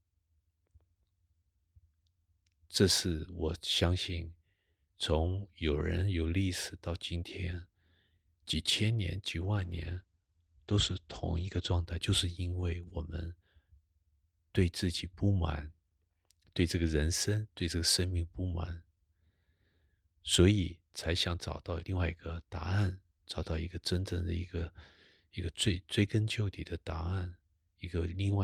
这是我相信，从有人有历史到今天，几千年、几万年，都是同一个状态，就是因为我们对自己不满，对这个人生、对这个生命不满，所以才想找到另外一个答案，找到一个真正的一个、一个最追根究底的答案，一个另外